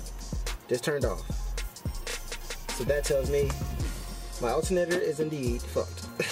Just turned off. So that tells me my alternator is indeed fucked.